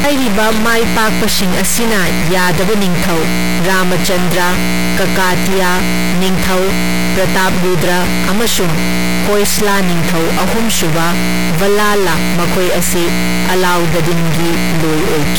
ꯍꯥꯏꯔꯤꯕ ꯃꯥꯏꯄꯥꯛꯄꯁꯤꯡ ꯑꯁꯤꯅ ꯌꯥꯗꯕ ꯅꯤꯡꯊꯧ ꯔꯥꯃꯥꯆꯟꯗ꯭ꯔ, ꯀꯀꯥꯇꯤꯌ ꯅꯤꯡꯊꯧ ꯄ꯭ꯔꯇꯥꯞꯔꯨꯗ꯭ꯔ ꯑꯃꯁꯨꯡ ꯍꯣꯏꯁꯂꯥ ꯅꯤꯡꯊꯧ ꯑꯍꯨꯝꯁꯨꯕ ꯕꯜꯂꯥꯂ ꯃꯈꯣꯏ ꯑꯁꯤ ꯑꯂꯥꯎꯗꯗꯤꯟꯒꯤ ꯂꯣꯏ ꯑꯣꯏꯈꯤ꯫